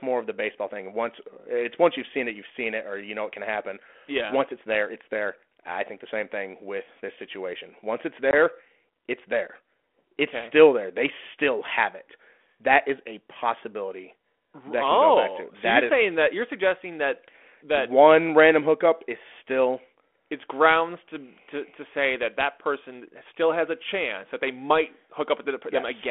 more of the baseball thing. Once it's once you've seen it, you've seen it, or you know it can happen. Yeah. Once it's there, it's there. I think the same thing with this situation. Once it's there, it's there. It's okay. still there. They still have it. That is a possibility that can go back to. Oh, so that you're saying that you're suggesting that that one random hookup is still it's grounds to, to, to say that that person still has a chance that they might hook up with them yes.